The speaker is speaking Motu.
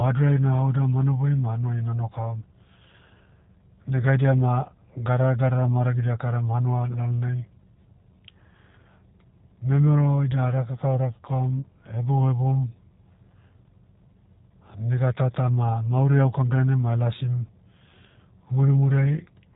adorai na haodam hanoboi ma hanuai nano kavam. Nega haidia ma, gadara gadara maragidia akaram hanua lalonai. Memero ida araka kava raka kavam, hebou heboum. Nega tata ma mauri aukam dainai ma alasim, muri muriai,